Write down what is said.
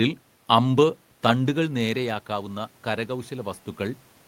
അമ്പ്, തണ്ടുകൾ നേരെയാക്കാവുന്ന കരകൗശല വസ്തുക്കൾ